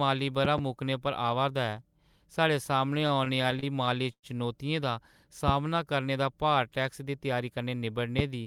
माली बʼरा मुक्कने पर आवा 'रदा ऐ, साढ़े सामने औने आह्‌ली माली चुनौतियें दा सामना करने दा भार टैक्स दी त्यारी कन्नै निब्बड़ने दी